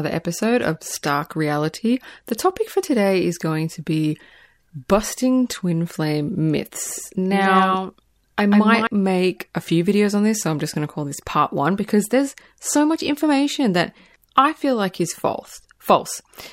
episode of Stark Reality. The topic for today is going to be busting twin flame myths. Now, I might make a few videos on this, so I'm just going to call this part one because there's so much information that I feel like is false. False.